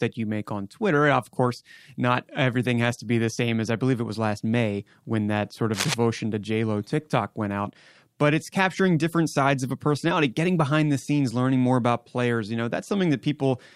that you make on Twitter. Of course, not everything has to be the same as I believe it was last May when that sort of devotion to JLo TikTok went out but it's capturing different sides of a personality, getting behind the scenes, learning more about players. You know, that's something that people